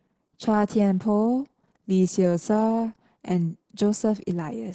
Chua Thian Poh Lee Seow Ser and Joseph Elias